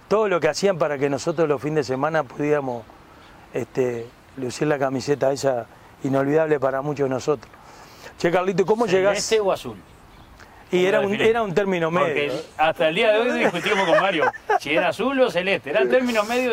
todo lo que hacían para que nosotros los fines de semana pudiéramos este, lucir la camiseta esa inolvidable para muchos de nosotros? Che, Carlito, ¿cómo llegás? ¿Celeste o azul? Y era un, era un término medio. Porque hasta el día de hoy discutimos con Mario si era azul o celeste. Era el término medio